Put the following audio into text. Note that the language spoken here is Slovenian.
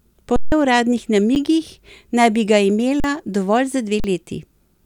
Po neuradnih namigih naj bi ga imela dovolj za dve leti.